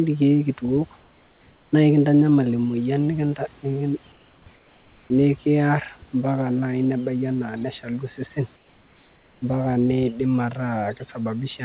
irkiek ituok neaku ekintanyamal enoyian nikiar mbaka nai nebaki ana neshalu osesen mbaka nidim ataa kisababisha